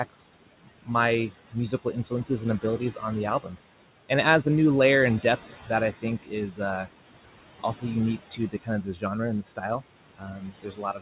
my musical influences and abilities on the album, and it adds a new layer and depth that I think is uh, also unique to the kind of the genre and the style. Um, there's a lot of great